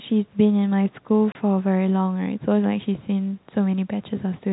she's been in my school for very long right so it's like she's in so many batches of